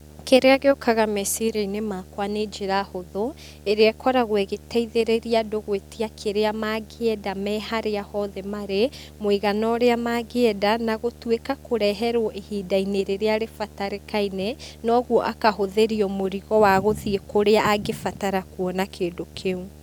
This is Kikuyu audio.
Kĩrĩa gĩũkaga meciria-inĩ makwa nĩ njĩra hũthũ, ĩrĩa ĩkoragwo ĩgĩteithĩrĩria andũ gwĩtia kĩrĩa mangĩenda me harĩa hothe marĩ, mũigana ũrĩa mangĩenda, na gũtuĩka kũreherwo ihinda-inĩ rĩrĩa rĩbatarĩkaine, noguo akahũthĩrio mũrigo wa gũthiĩ kũrĩa angĩbatara kuona kĩndũ kĩũ.